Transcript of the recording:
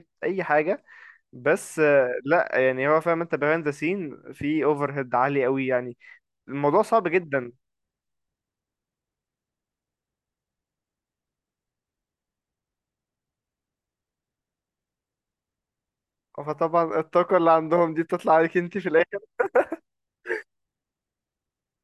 اي حاجه بس آه، لا يعني هو فاهم انت بيهايند ذا سين في اوفر هيد عالي قوي يعني الموضوع صعب جدا فطبعا الطاقه اللي عندهم دي بتطلع عليك انت في الاخر